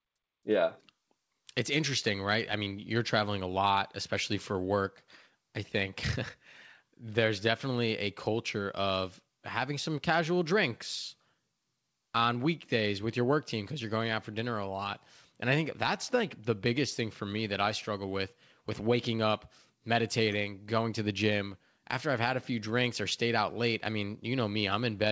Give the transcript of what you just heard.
Yeah. It's interesting, right? I mean, you're traveling a lot, especially for work. I think there's definitely a culture of having some casual drinks on weekdays with your work team because you're going out for dinner a lot. And I think that's like the biggest thing for me that I struggle with with waking up, meditating, going to the gym after I've had a few drinks or stayed out late. I mean, you know me, I'm in bed